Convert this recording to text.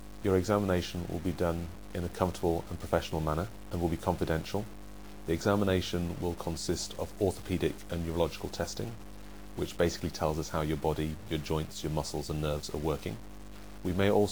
Your examination will be done in a comfortable and professional manner and will be confidential. The examination will consist of orthopedic and neurological testing, which basically tells us how your body, your joints, your muscles, and nerves are working. We may also